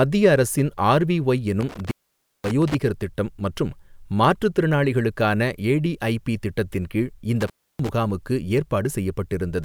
மத்திய அரசின் ஆர்விஒய் எனும் வயோதிகர் திட்டம் மற்றும் மாற்றுத் திறளாளிகளுக்கான ஏடிஐபி திட்டத்தின் கீழ் இந்தப் முகாமுக்கு ஏற்பாடு செய்யப்பட்டிருந்தது.